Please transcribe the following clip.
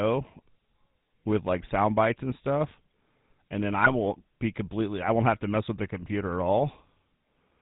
show with like sound bites and stuff, and then I will be completely. I won't have to mess with the computer at all,